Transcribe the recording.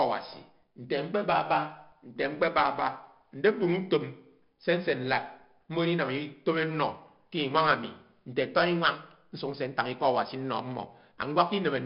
Awasi. Nte n̄kpébábá, nte ñkpébábá nté mbón utóm se ñse ñlád mmọ elinám utóm énọ ke inwang ami nté atọ inwañg ñsúk nse ntañg ikọ Awasi ññọ amọ anwaki inémé-némé